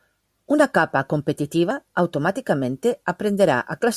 Una capa competitiva automáticamente aprenderá a